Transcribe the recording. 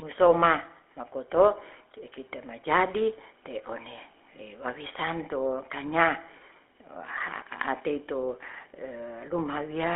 musoma makoto, kite ma jadi te one wawisan to kanya atei to, lumawiya